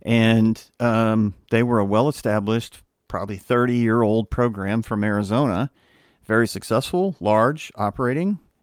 And um, they were a well established, probably 30 year old program from Arizona. Very successful, large, operating,